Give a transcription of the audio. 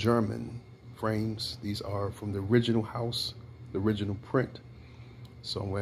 German frames. These are from the original house, the original print. So I'm